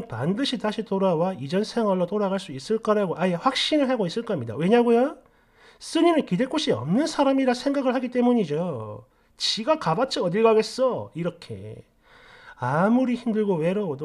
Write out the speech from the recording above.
반드시 다시 돌아와 이전 생활로 돌아갈 수 있을 거라고 아예 확신을 하고 있을 겁니다. 왜냐고요? 쓰니는 기댈 곳이 없는 사람이라 생각을 하기 때문이죠. 지가 가봤자 어딜 가겠어? 이렇게. 아무리 힘들고 외로워도